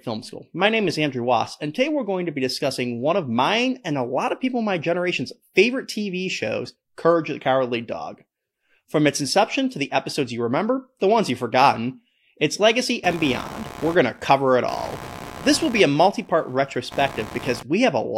Film School. My name is Andrew Wass, and today we're going to be discussing one of mine and a lot of people my generation's favorite TV shows, Courage the Cowardly Dog. From its inception to the episodes you remember, the ones you've forgotten, its legacy and beyond, we're going to cover it all. This will be a multi part retrospective because we have a lot